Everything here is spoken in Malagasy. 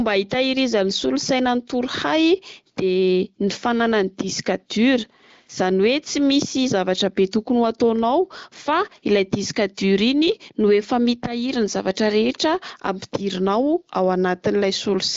hitahirizan'ny solosaina ny torohay de ny fananany disque dur ,izany oe tsy misy zavatra be tokony ho ataona fa ilay disque dur iny no efa mitahiry ny zavatra rehetra ampidirinao ao anatin'ilay solosaina.